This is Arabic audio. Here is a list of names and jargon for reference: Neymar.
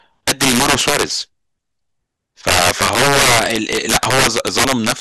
قد نيمار وسواريز ف- فهو ال- لا هو ظ- ظلم نفسه